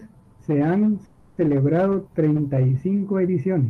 se han celebrado treinta y cinco ediciones.